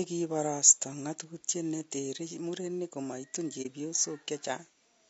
kiborosto ng'atutiet ne tere murenik matkotun chebyosok chechaang